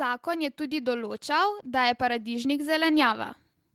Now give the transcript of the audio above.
zakon je tudi določal, da je paradižnik zelenjava.